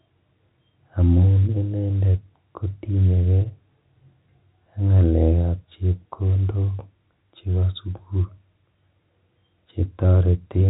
amun inendet kotinye kee ak ngalekab chepkondok chebo sugul chetoretengee